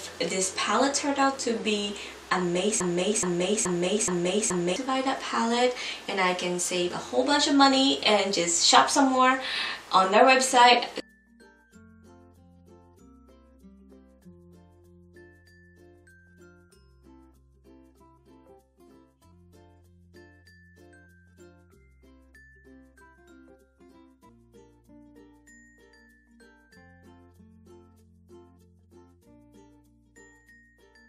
this palette turned out to be amazing to buy that palette and I can save a whole bunch of money and just shop some more on their website